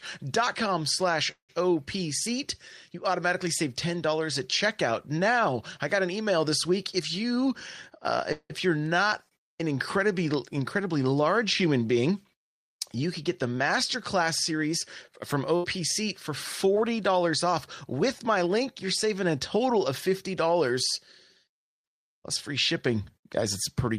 slash OP Seat, you automatically save $10 at checkout. Now, I got an email this week. If you, uh, if you're not an incredibly, incredibly large human being, you could get the masterclass series from OP Seat for $40 off. With my link, you're saving a total of $50 plus free shipping guys, it's a pretty